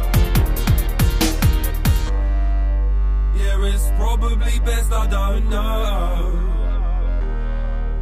don't know